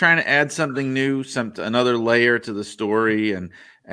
trying to add something new, some another layer to the story, and